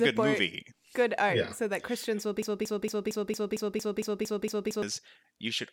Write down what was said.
good movie. Good art, yeah. so that Christians will become is you should